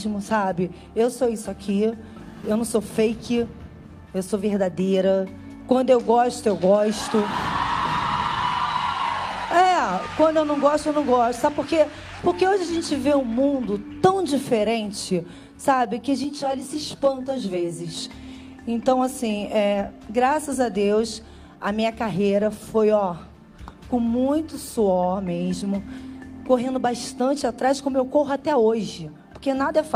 sabe? Eu sou isso aqui. Eu não sou fake. Eu sou verdadeira. Quando eu gosto, eu gosto. É, quando eu não gosto, eu não gosto. Sabe por quê? Porque hoje a gente vê um mundo tão diferente, sabe? Que a gente olha e se espanta às vezes. Então, assim, é, graças a Deus, a minha carreira foi, ó, com muito suor mesmo, correndo bastante atrás, como eu corro até hoje. Porque nada é